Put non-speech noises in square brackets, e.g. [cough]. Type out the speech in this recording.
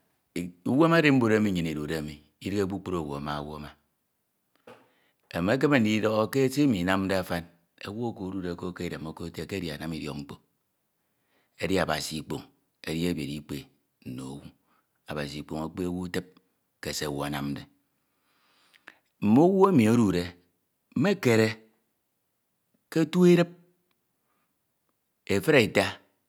uwem arimbud emi nnyin idude mi [noise] idighi kpukpru owu ami owu ama. emekeme ndidọhọ ke ɛe imo inamde ayañ, owu oko edude ko ke edem oko ete ke edianam idiok mkpo. edi Abasi ikpoñ edi ebiere lkpe nno owu. Abasi ikpoñ ekpe owu utip ke ɛe owu anamde. Mme owu enu edude mme kere ke etu edip efudeta